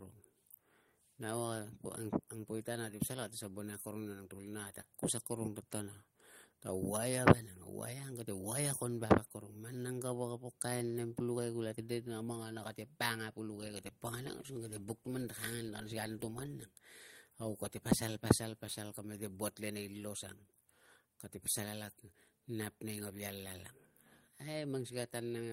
Nau, a ang poi tan ate pasal ate sabonai akorong nina, tukulina ate akus akorong tatana, ta waia vanang. A waia ang kate waia kon vap akorong. Man nang ka wak a poi nem pulukai, kulate de nina na mangana kalate panga pulukai, kate panga using kate buk ta ka angan na sikai na anutuman nang. Au kate pasal, pasal, pasal, kamete buat le nei los ang, kate pasal alak nap nei ngavia lal ang. Ai mang sikei a tan nang